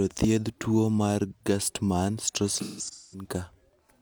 thiedh tuwo mar Gerstmann Straussler Scheinker?